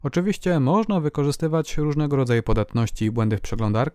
Oczywiście można wykorzystywać różnego rodzaju podatności i błędy w przeglądarkach